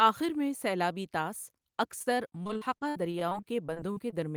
آخر میں سیلابی طاس اکثر ملحقہ دریاؤں کے بندوں کے درمیان